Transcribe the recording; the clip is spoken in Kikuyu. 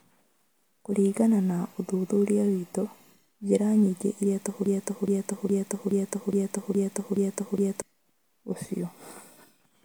Kũringana na ũthuthuria witũ, njĩra nyingĩ iria tũhũthĩrĩte ũcio.